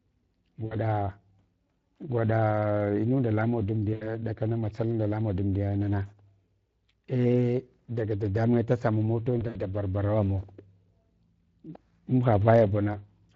Givaɗa gwaɗa gwaɗa inunda lamawa dan diya dakama masalanda lama wa dam duyana na, ei daga dadamunye ta tsamamu tu nda dabar baruwa mawa. Am havaya buna